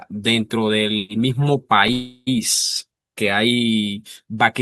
dentro del mismo país, que hay